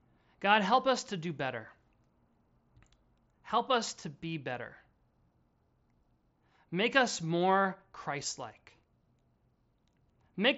God, help us to do better. Help us to be better. Make us more Christ like. Make